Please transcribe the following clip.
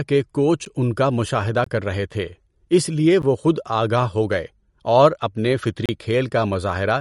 کہ کوچ ان کا مشاہدہ کر رہے تھے۔ اس لئے وہ خود آگاہ ہو گئے، اور اپنے فطری کھیل کا مظاہرہ